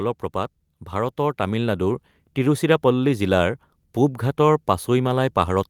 জলপ্ৰপাত ভাৰতৰ তামিলনাডুৰ তিৰুচিৰাপল্লী জিলাৰ পূব ঘাটৰ পাচৈমালাই পাহাৰত